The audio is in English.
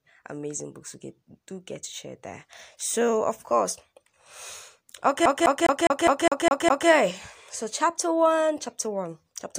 amazing books you get do get to share there so of course okay so chapter one chapter one chapter